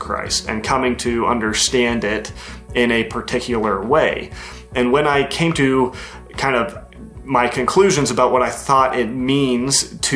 Christ and coming to understand it in a particular way. And when I came to kind of my conclusions about what I thought it means to